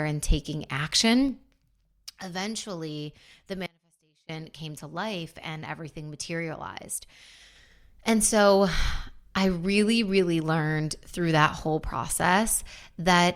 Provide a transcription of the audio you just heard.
and taking action, eventually the manifestation came to life and everything materialized. And so I really, really learned through that whole process that